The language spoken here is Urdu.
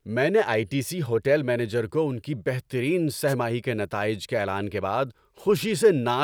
میں نے I T C hotel manager کو ان کی بہترین سہ ماہی کے نتائج کے اعلان کے بعد خوشی سے